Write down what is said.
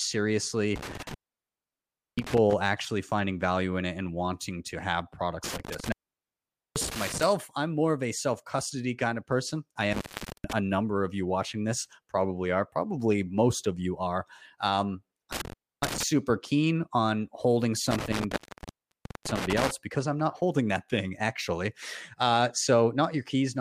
seriously, actually finding value in it and wanting to have products myself, I'm more of a self custody kind of person. I a number of you watching this probably are, probably most of you are. Um, super keen on holding something else because I'm not holding that thing actually. Uh, so, not your keys,